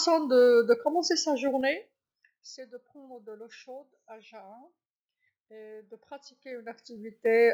دير نشاط